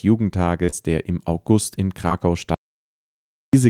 Weltjugendtages, der im August in Krakau stattfinden Diese